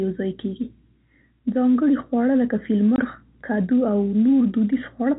یوځای کیږي، ځانګړي خواړه لکه فیل مرغ، کدو او نور دودیز خواړه